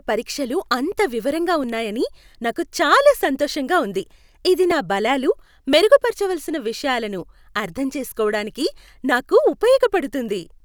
పరీక్షలు అంత వివరంగా ఉన్నాయని నాకు చాలా సంతోషంగా ఉంది, ఇది నా బలాలు, మెరుగుపరచవలసిన విషయాలను అర్థం చేసుకోవడానికి నాకు ఉపయోగపడుతోంది.